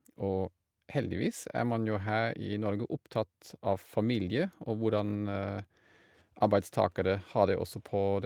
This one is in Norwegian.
Og heldigvis er man jo her i Norge opptatt av familie og hvordan arbeidstakere har det også på